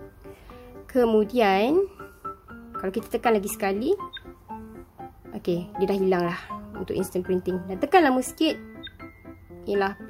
Kemudian, kalau kita tekan lagi sekali. Okay, dia dah hilang lah untuk instant printing. Dah tekan lama sikit. Ialah